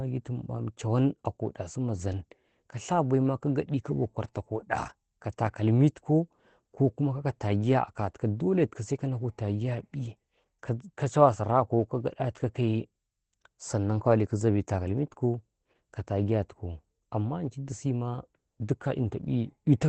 agitin 'yam cewan a kodasuma zan kasha baima ka gaɗi kaboh kwarta koda ka takalmi tikaw ko kuma ka tagiya a katikaw dole tikaw seka naku tagiya'i ka caewa sara kaw ka gaɗatikawye seka zabe takalmitikaw ka zabe tagiyatikaw amma ancai suima. dikka ita ƃii itakaw